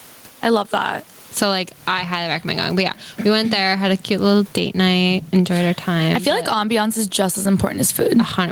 I love that. So like I highly recommend going. But yeah, we went there, had a cute little date night, enjoyed our time. I feel like ambiance is just as important as food. hundred